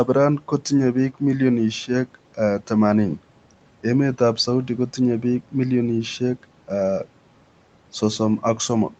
ap iran kotinyee pik milionisiek 80, emet ap saudi kotinyee piik milionisiek 33